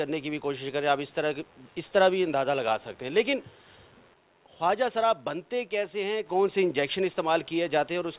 करने की भी कोशिश कर रहे हैं आप इस तरह इस तरह भी अंदाज़ा लगा सकते हैं लेकिन ख्वाजा शराब बनते कैसे हैं कौन से इंजेक्शन इस्तेमाल किए जाते हैं और उसके